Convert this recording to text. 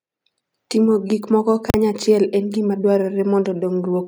Timo gik moko kanyachiel en gima dwarore mondo dongruok